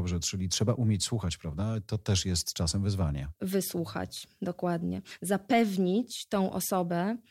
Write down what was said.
dobrze, czyli trzeba umieć słuchać, prawda? To też jest czasem wyzwanie. Wysłuchać, dokładnie. Zapewnić tą osobę,